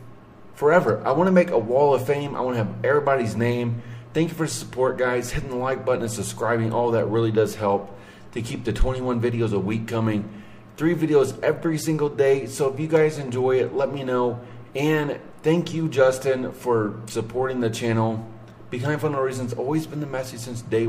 forever. I want to make a wall of fame. I want to have everybody's name. Thank you for the support, guys. Hitting the like button and subscribing, all that really does help to keep the 21 videos a week coming. Three videos every single day. So if you guys enjoy it, let me know. And Thank you, Justin, for supporting the channel. Behind Funnel Reasons always been the message since day